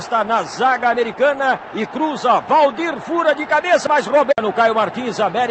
na zaga americana e cruza. Valdir fura de cabeça, mas Roberto. No Caio Martins, América